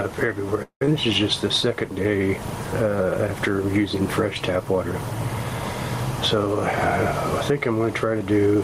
up everywhere. And this is just the second day uh, after using fresh tap water. So uh, I think I'm going to try to do